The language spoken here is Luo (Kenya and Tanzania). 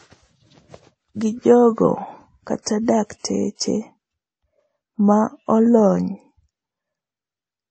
gi jogo kata dakteche ma olony